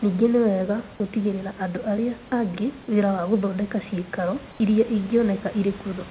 Ningĩ, nĩ wega gũtigĩra andũ arĩa angĩ wĩra wa gũthondeka cĩikaro iria ingĩoneka irĩ kuo